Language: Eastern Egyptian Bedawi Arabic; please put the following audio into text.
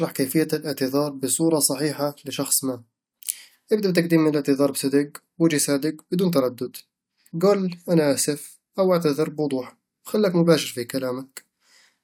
كيفية الاعتذار بصورة صحيحة لشخص ما. ابدأ بتقديم الاعتذار بصدق وبوجه صادق بدون تردد قل "أنا آسف" أو "أعتذر" بوضوح، وخلك مباشر في كلامك